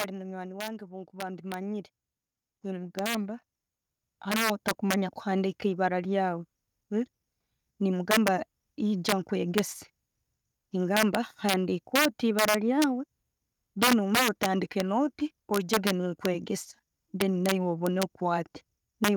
ali munywani wange bwenkuba mbimanyire, nemugamba, aroho atakumanya kuhandika ebara lyawe nemugamba eija nkwegese. Ningamba handika oti eyibara lyawe, then otandike oti, ogyege nenkwegesa then naiwe obone okwate naiwe